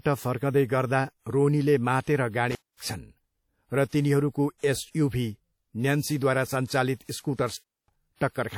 फर्कँदै गर्दा रोनीले मातेर गाडी हाँक्छन् र तिनीहरूको एसयुभी न्यान्सीद्वारा सञ्चालित स्कुटरसँग टक्कर